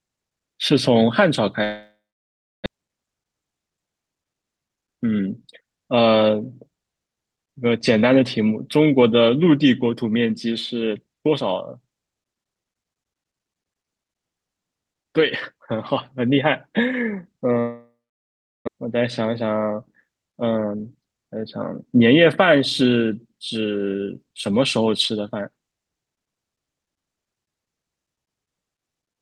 是从汉朝开嗯，呃，一个简单的题目，中国的陆地国土面积是多少对，很好，很厉害。嗯，我再想一想，嗯，再想，年夜饭是指什么时候吃的饭？